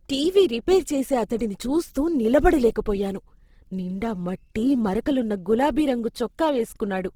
TV repair చేసే అతడిని చూస్తూ నిలబడలేకపోయాను. నిండా మట్టి మరకలున్న గులాబి రంగు చొక్కా వేసుకున్నాడు.